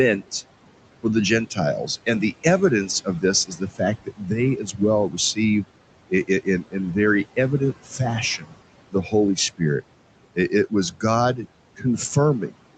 meant for the Gentiles. And the evidence of this is the fact that they as well received in, in, in very evident fashion the Holy Spirit. It, it was God confirming,